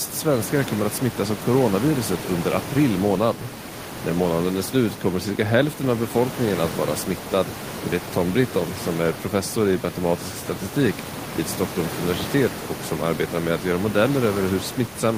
svenskar kommer att smittas av coronaviruset under april månad. När månaden är slut kommer cirka hälften av befolkningen att vara smittad, enligt Tom Britton som är professor i matematisk statistik vid Stockholms universitet och som arbetar med att göra modeller över hur smittsamma